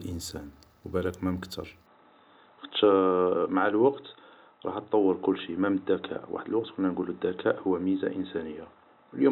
الانسان و بلاك مام كتر خاطش مع الوقت راه طور كلشي مام الذكاء وحد الوقت كنا نڨولو الذكاء هو ميزة إنسانية و اليوم